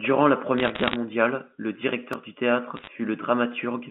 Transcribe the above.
Durant la première Guerre mondiale, le directeur du théâtre fut le dramaturge